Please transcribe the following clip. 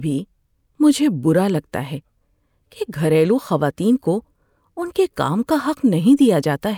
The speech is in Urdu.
کبھی مجھے برا لگتا ہے کہ گھریلو خواتین کو ان کے کام کا حق نہیں دیا جاتا ہے۔